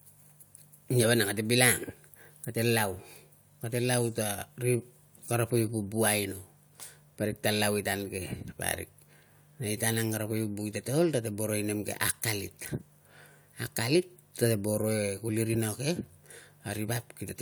nia vanang kate bilangang. Kate lau, kate lau we kara poi vubu aino, parik ta lau i tan ke, parik. Nei tan ang, kara poi vubu kite ol, kate boro i nem ke akalit. Akalit kate boro e kuli rina ke, a ri vap kita